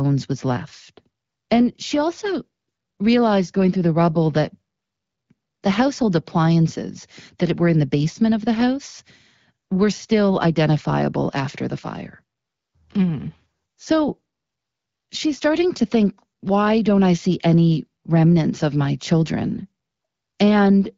bones was left. And she also realized going through the rubble that the household appliances that were in the basement of the house were still identifiable after the fire. Mm. So she's starting to think why don't I see any remnants of my children? And